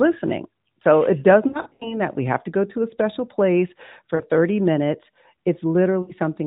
listening. So it does not mean that we have to go to a special place for 30 minutes. It's literally something